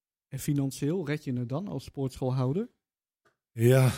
En financieel red je het dan als sportschoolhouder? Ja,